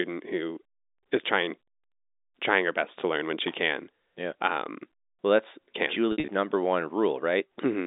student who is trying trying her best to learn when she can. Yeah. Um, well, that's can. Julie's number one rule, right? Mm-hmm.